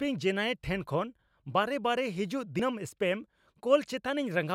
giant ᱴᱷᱮᱱ ᱠᱷᱚᱱ ᱵᱟᱨᱮᱼᱵᱟᱨᱮ ᱦᱤᱡᱩᱜ ᱫᱤᱱᱟᱹᱢ ᱥᱯᱮᱢ ᱠᱚᱞ ᱪᱮᱛᱟᱱᱤᱧ ᱨᱟᱸᱜᱟᱣ